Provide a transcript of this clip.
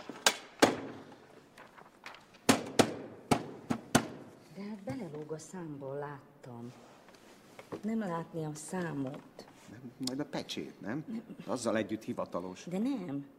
Belelóg a számból, láttam. Nem látni a számot. Nem, majd a pecsét, nem? nem? Azzal együtt hivatalos. De nem,